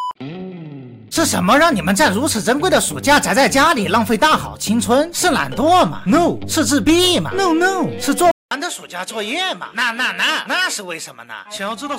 是什么让你们在如此珍贵的暑假宅在家里浪费大好青春？是懒惰吗？No，是自闭吗？No No，是做不完的暑假作业吗？那那那，那是为什么呢？想要知道